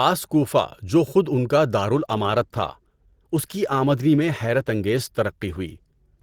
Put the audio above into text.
خاص کوفہ جو خود ان کا دار الامارۃ تھا، اس کی آمدنی میں حیرت انگیز ترقی ہوئی،